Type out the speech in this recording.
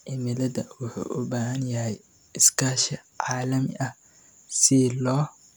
cimilada wuxuu u baahan yahay iskaashi caalami ah si loo